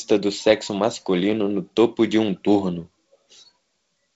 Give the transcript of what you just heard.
do sexo masculino no topo de um turno